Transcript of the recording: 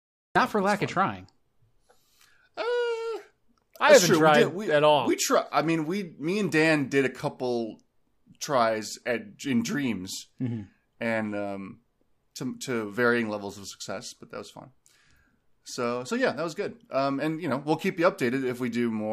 So Not for lack fun. of trying. Uh, I haven't true. tried we did, we, at all. We try. I mean, we, me and Dan did a couple tries at in dreams, mm-hmm. and um, to to varying levels of success, but that was fun. So so yeah, that was good. Um, and you know, we'll keep you updated if we do more,